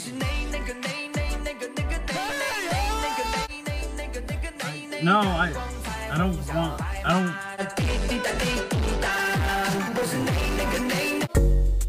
I don't want